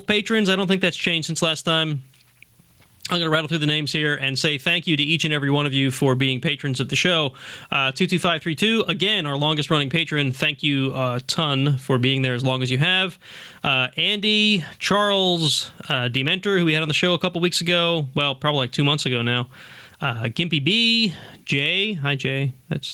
patrons. I don't think that's changed since last time. I'm going to rattle through the names here and say thank you to each and every one of you for being patrons of the show. Uh, 22532, again, our longest running patron. Thank you a uh, ton for being there as long as you have. Uh, Andy, Charles, uh, Dementor, who we had on the show a couple weeks ago. Well, probably like two months ago now. Uh, Gimpy B, Jay. Hi, Jay. That's,